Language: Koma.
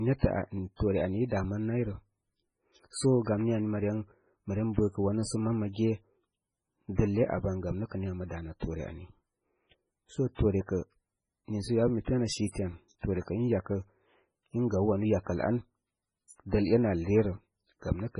Ne’tə m̄h toore aui. Í da’, man nayrə. So gam ni aui mə ren, mə ren bə kə’ wanu sə man mə ge dələ abə aui gam nə’ kə̀ niya mə da’ nə’ toore aui. So toore kə̀ nììsə yabo mi tə̄ə̄ nə’ site ani toore kə̀ ín yakə í ngaw wanu yakə i a’u dəl enə ál le rə. Gam nə’ kə̀